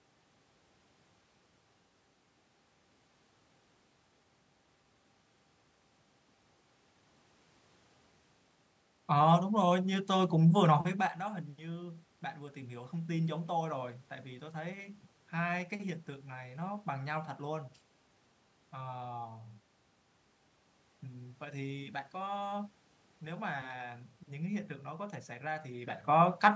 Ờ đúng rồi, như tôi cũng vừa nói với bạn đó hình như bạn vừa tìm hiểu thông tin giống tôi rồi tại vì tôi thấy hai cái hiện tượng này nó bằng nhau thật luôn. Ờ, ừ, vậy thì bạn có nếu mà những cái hiện tượng nó có thể xảy ra thì bạn có cách